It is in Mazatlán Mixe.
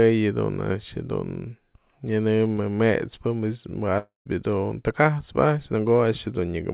yë dun a'ax dun nyanëmbë met'spä pues wa'atap yë dun takat'spë a'ax, në ko'o a'ax dun nyaka